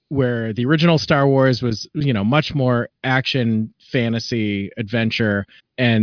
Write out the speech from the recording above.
where the original Star Wars was, you know, much more action, fantasy, adventure, and